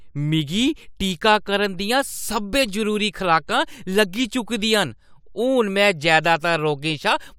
मिगी टीकाकरण दियां सब्भै जरूरी खुराकां लग्गी चुकी दियां न। हून में जैदातर रोगें शा